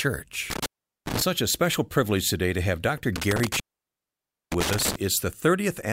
Church. such a special privilege today to have Dr. It's the 30th